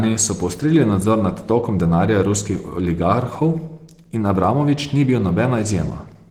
so poostrili nadzor nad tokom denarja ruskih oligarhov in Abramovič ni bil nobena izjema.